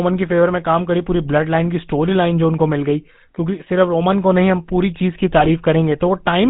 Roman की favour में काम करी पूरी ब्लड लाइन की स्टोरी लाइन जो उनको मिल गई क्योंकि सिर्फ रोमन को नहीं हम पूरी चीज़ की तारीफ करेंगे तो वो टाइमिंग